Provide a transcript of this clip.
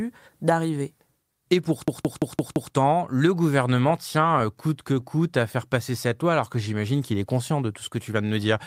d'arriver. Et pourtant, le gouvernement tient euh, coûte que coûte à faire passer cette loi, alors que j'imagine qu'il est conscient de tout ce que tu viens de nous dire.